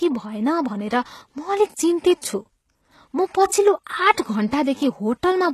कि भएन भनेर म अलिक चिन्तित छु। म पछिल्लो आठ घन्टादेखि होटलमा